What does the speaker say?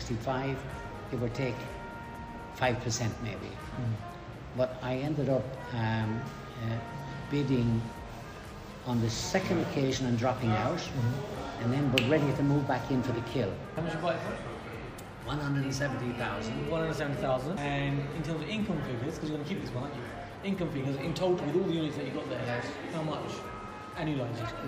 165, give or take 5% maybe. Mm. But I ended up um, uh, bidding on the second occasion and dropping out, mm-hmm. and then but ready to move back in for the kill. How much you buy 170,000. 170,000. And in terms of income figures, because you're going to keep this one, aren't you? Income figures in total with all the units that you got there, yes. how much annualized?